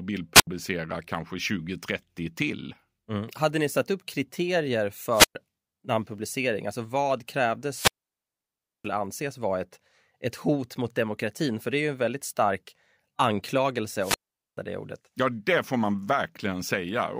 bild publicera kanske 20-30 till. Mm. Hade ni satt upp kriterier för namnpublicering. Alltså vad krävdes anses vara ett, ett hot mot demokratin? För det är ju en väldigt stark anklagelse det ordet. Ja, det får man verkligen säga.